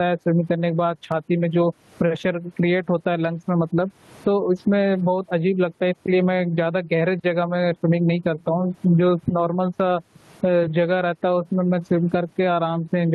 है स्विमिंग करने के बाद छाती में जो प्रेशर क्रिएट होता है लंग्स में मतलब तो इसमें बहुत अजीब लगता है इसलिए मैं ज़्यादा गहरे जगह में स्विमिंग नहीं करता हूँ जो नॉर्मल सा अ, जगह रहता है उसमें मैं स्विम करके आराम से